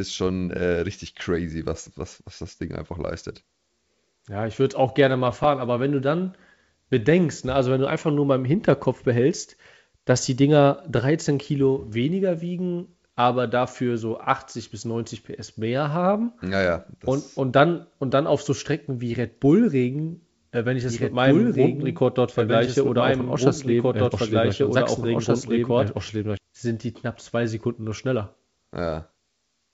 ist schon äh, richtig crazy, was, was, was das Ding einfach leistet. Ja, ich würde es auch gerne mal fahren, aber wenn du dann bedenkst, ne, also wenn du einfach nur mal im Hinterkopf behältst, dass die Dinger 13 Kilo weniger wiegen, aber dafür so 80 bis 90 PS mehr haben. Naja. ja. Und, und, dann, und dann auf so Strecken wie Red Bull Regen, äh, wenn ich das mit meinem Rundenrekord dort vergleiche, oder auch in Oschersleben, äh, Oschersleben, Sachsenregen Rundenrekord, sind die knapp zwei Sekunden nur schneller. Ja.